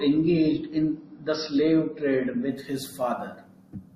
engaged in the slave trade with his father.